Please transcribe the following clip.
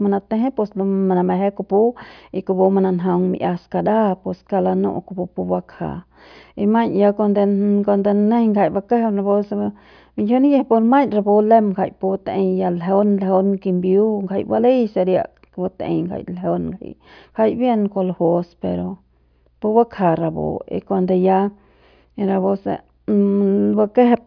manateje pus lumei nameje kupu y kupu mananjaung mi'ia skadaja pus kauk lanu'u kupu pu bakja y maiñ ya kuande kuande nejei ngjai bakejep napu se nigjiu nigiji pus maiñ napu lem gjai bat'ei ya ljeun ljeun kimbiu ngjai balei saria kupu batei jai ljeun jai bien kuljus pero pu bakja rapu y kuande ya rapu se bakem